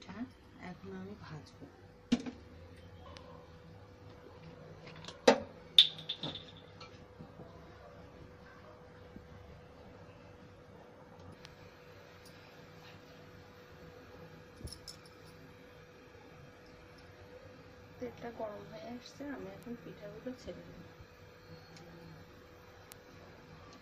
পিঠা এখন আমি ভাজবো তেলটা গরম হয়ে আসছে আমি এখন পিঠাগুলো ছেড়ে